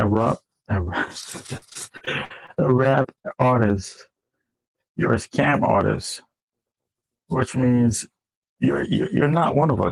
a rap a rap, artist. You're a scam artist, which means you're you're, you're not one of